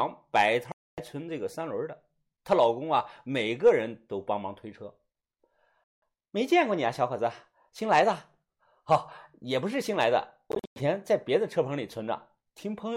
场摆摊存这个三轮的，她老公啊，每个人都帮忙推车。没见过你啊，小伙子，新来的？好，也不是新来的，我以前在别的车棚里存着，听朋